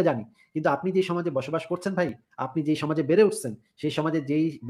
জানি কিন্তু আপনি যে সমাজে বসবাস করছেন ভাই আপনি যে সমাজে বেড়ে উঠছেন সেই সমাজে যেই